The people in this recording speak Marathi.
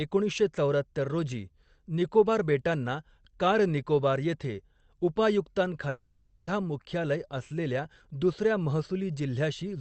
एकोणीसशे चौऱ्यात्तर रोजी निकोबार बेटांना कार निकोबार येथे उपायुक्तांखालील जिल्हा मुख्यालय असलेल्या दुसर्या महसुली जिल्ह्याशी